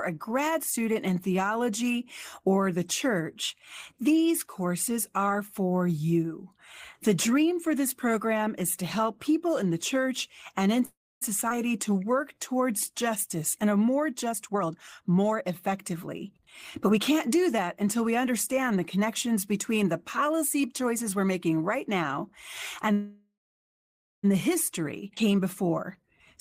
a grad student in theology or the church, these courses are for you. The dream for this program is to help people in the church and in society to work towards justice and a more just world more effectively. But we can't do that until we understand the connections between the policy choices we're making right now and the history came before.